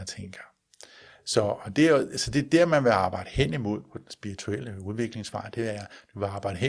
tænker. Så, og det er, så det er der, man vil arbejde hen imod på den spirituelle udviklingsvej. Det er, du vil arbejde hen